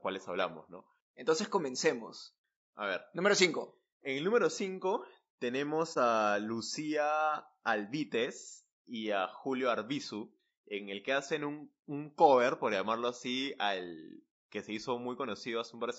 cuales hablamos, ¿no? Entonces comencemos. A ver. Número 5. En el número 5 tenemos a Lucía Albites y a Julio Arbizu, en el que hacen un, cover, por llamarlo así, al que se hizo muy conocido hace un par de